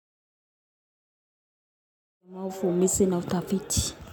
Maendeleo ya kilimo yanategemea uvumbuzi na utafiti.